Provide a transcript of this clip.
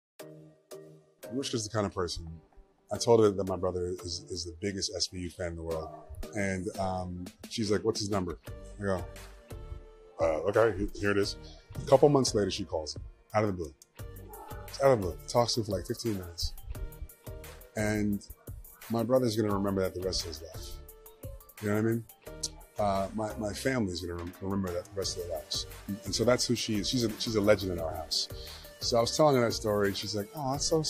Mariska's the kind of person. I told her that my brother is, is the biggest SVU fan in the world. And um, she's like, what's his number? I go, uh, okay, here it is. A couple months later, she calls him out of the blue. Out of the blue. Talks to him for like 15 minutes. And my brother's going to remember that the rest of his life. You know what I mean? Uh, my, my family's going to rem remember that the rest of their lives. And so that's who she is. She's a, she's a legend in our house. So I was telling her that story, and she's like, "Oh, that's so